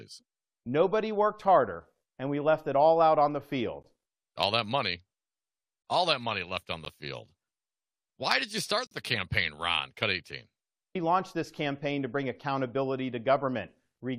please. Nobody worked harder, and we left it all out on the field. All that money. All that money left on the field. Why did you start the campaign, Ron? Cut 18. We launched this campaign to bring accountability to government,